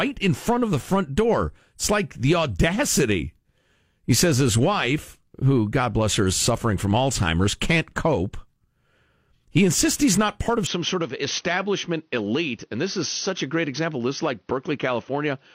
right in front of the front door. It's like the audacity. He says his wife, who, God bless her, is suffering from Alzheimer's, can't cope. He insists he's not part of some sort of establishment elite, and this is such a great example. This is like Berkeley, California.